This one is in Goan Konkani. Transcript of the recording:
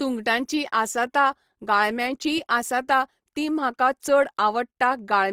सुंगटांची आसाता गाळम्याचीय आसाता ती म्हाका चड आवडटा